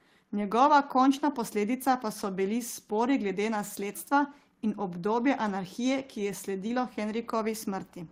Njegova končna posledica pa so bili spori glede nasledstva in obdobje anarhije, ki je sledilo Henrikovi smrti.